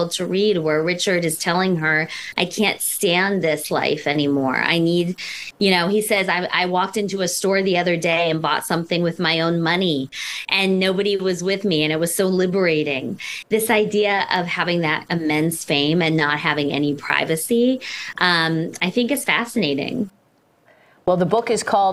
to read, where Richard is telling her, I can't stand this life anymore. I need, you know, he says, I, I walked into a store the other day and bought something with my own money, and nobody was with me. And it was so liberating. This idea of having that immense fame and not having any privacy, um, I think is fascinating. Well, the book is called